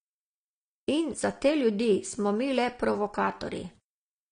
In za te ljudi, smo mi le provokatorji.